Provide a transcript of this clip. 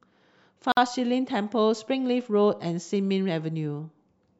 Fa Shi Lin Temple Springleaf Road and Sin Ming Avenue